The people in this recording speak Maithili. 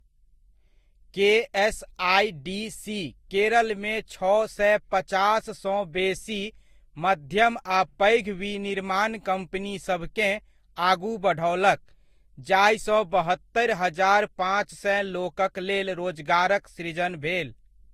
के.एस.आइ.डी.सी. केरलमे छओ सए पचास सँ बेसी मध्यम आ पैघ विनिर्माण कम्पनीसभकेँ आगू बढओलक, जाहिसँ बहत्तरि हजार पाँच सए लोकक लेल रोजगारक सृजन भेल।